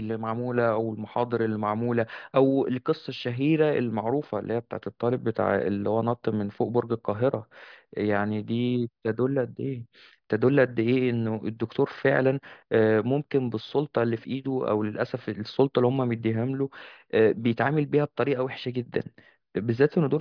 اللي معمولة أو المحاضر اللي معمولة أو القصة الشهيرة المعروفة اللي هي بتاعت الطالب بتاع اللي هو نط من فوق برج القاهرة يعني دي تدل قد إيه تدل قد إيه إنه الدكتور فعلا آه، ممكن بالسلطة اللي في إيده أو للأسف السلطة اللي هم مديهام له آه، بيتعامل بيها بطريقة وحشة جدا بالذات إن دول